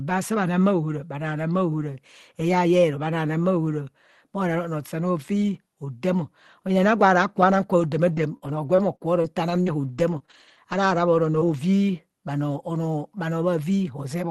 bha saa na bhaohora saa bha na bhaohora, eyaye eroa bhanana bhaohora, bhoraro anro saan ovi hodam ọ oyinayina gwa ra ku bha nang kwo aodamamadam, onoo gwem oro nta nang re hodamo, ora horabhoro onoo bhavii hozebo